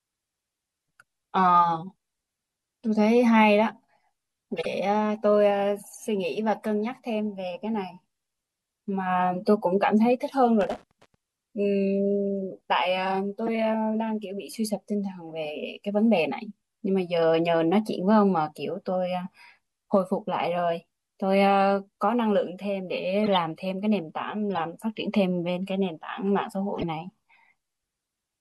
ờ tôi thấy hay đó để ờ, tôi ờ, suy nghĩ và cân nhắc thêm về cái này mà tôi cũng cảm thấy thích hơn rồi đấy Ừm, tại à, tôi à, đang kiểu bị suy sụp tinh thần về cái vấn đề này nhưng mà giờ nhờ nói chuyện với ông mà kiểu tôi à, hồi phục lại rồi tôi à, có năng lượng thêm để làm thêm cái nền tảng làm phát triển thêm bên cái nền tảng mạng xã hội này